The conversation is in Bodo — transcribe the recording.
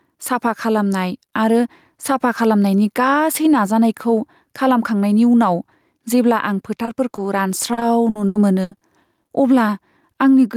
साफा खालामनाय आरो साफा खालामनायनि गासै नाजानायखौ खालामखांनायनि उनाव जेब्ला आं फोथारफोरखौ रानस्राव नुनो मोनो, अब्ला आंनि